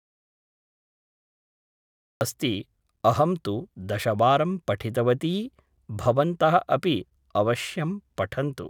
अस्ति अहं तु दशवारं पठितवती भवन्तः अपि अवश्यं पठन्तु